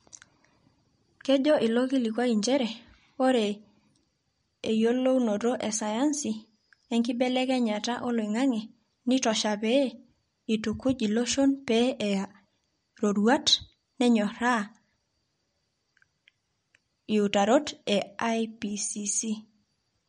Kejo ilo kilikua nchere ore eyiolounoto e sayansi enkibelekenyata oloingange neitosha pee eitukuj iloshon pee eya roruata nenyoraa iutarot e IPCC.